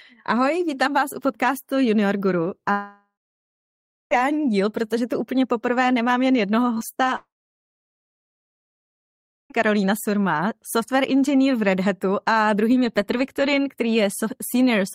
Ahoj, vítám vás u podcastu Junior Guru a speciální díl, protože tu úplně poprvé nemám jen jednoho hosta, Karolina Surma, software engineer v Red Hatu a druhým je Petr Viktorin, který je so- senior